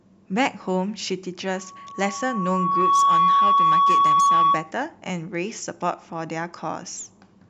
back home she teaches lesser known groups on how to market them self better and raise support for their cause